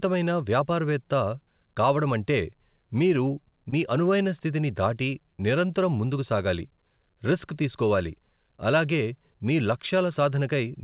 వ్యాపారవేత్త కావడమంటే, మీరు మీ అనువైన స్థితిని దాటి, నిరంతరం ముందుకు సాగాలి, రిస్క్ తీసుకోవాలి అలాగే మీ లక్ష్యాల సాధనకై